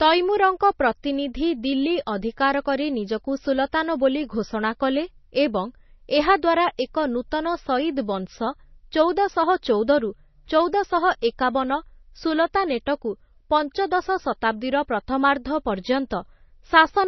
ତୈମୁରଙ୍କ ପ୍ରତିନିଧି ଦିଲ୍ଲୀ ଅଧିକାର କରି ନିଜକୁ ସୁଲତାନ ବୋଲି ଘୋଷଣା କଲେ ଏବଂ ଏହାଦ୍ଵାରା ଏକ ନୂତନ ସଇଦ୍ ବଂଶ ଚଉଦଶହ ଚଉଦ ରୁ ଚଉଦଶହ ଏକାବନ ସୁଲତାନେଟକୁ ପଞ୍ଚଦଶ ଶତାବ୍ଦୀର ପ୍ରଥମାର୍ଦ୍ଧ ପର୍ଯ୍ୟନ୍ତ ଶାସନ